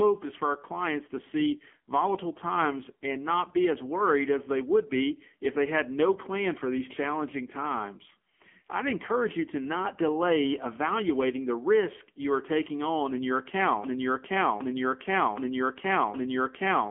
hope is for our clients to see volatile times and not be as worried as they would be if they had no plan for these challenging times. I'd encourage you to not delay evaluating the risk you are taking on in your accounts.